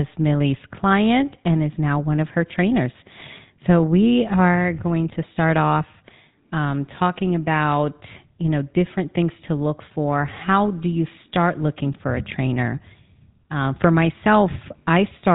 as Millie's client and is now one of her trainers. So we are going to start off um, talking about you know different things to look for. How do you start looking for a trainer? Uh, for myself, I